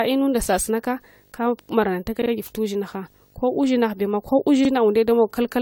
lnundasasunaka kamaranulcka givtuuslko ushinagh bew ko ushinna undekalkals